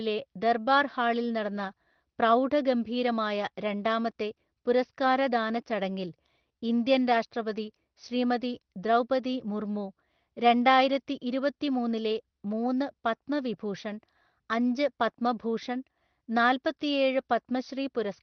ദര്‍ബാര്‍ ഹാളില്‍ നടന്ന പ്രൗഡഗംഭീരമായ രണ്ടാമത്തെ പുരസ്കാരദാന ചടങ്ങില്‍ ഇന്ത്യന്‍ രാഷ്ട്രപതി ശ്രീമതി ദ്രൗപതി മുര്മു രണ്ടായിരത്തിഇരുപത്തിമൂന്നിലെ മൂന്ന് പദ്മവിഭൂഷണ്‍, അഞ്ച് പദ്മഭൂഷണ്‍, നാല്പ്പത്തിയേഴ് പദ്മശ്രീ